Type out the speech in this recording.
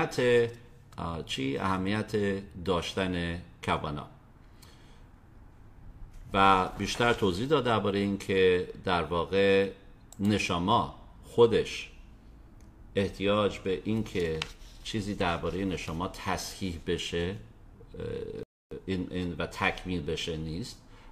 چی؟ اهمیت داشتن کوانا و بیشتر توضیح داد درباره اینکه در واقع نشاما خودش احتیاج به اینکه چیزی درباره نشاما تصحیح بشه این, این و تکمیل بشه نیست